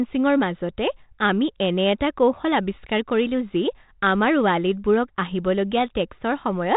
ক্ৰাঞ্চিংৰ মাজতে, আমি এনে এটা কৌশল আৱিস্কাৰ কৰিলো যি আমাৰ ৱালেটবোৰক আহিবলগীয়া টেক্সৰ সময়ত